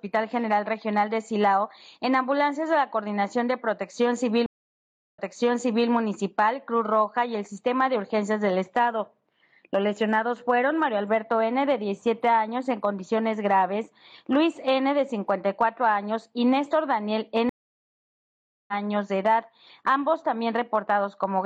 Hospital General Regional de Silao en ambulancias de la Coordinación de Protección Civil Municipal, Cruz Roja y el Sistema de Urgencias del Estado. Los lesionados fueron Mario Alberto N. de 17 años en condiciones graves, Luis N. de 54 años y Néstor Daniel N. años de edad, ambos también reportados como